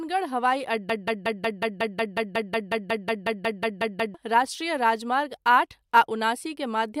हवाई अड्डा, राष्ट्रीय राजमार्ग आठ आ उनासी के